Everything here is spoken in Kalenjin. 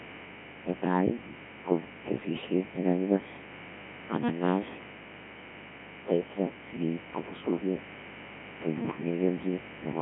Netai, ko kesishiet nekagikes mananas, tatia sikeib koba soket, kenyorune kelchin nebo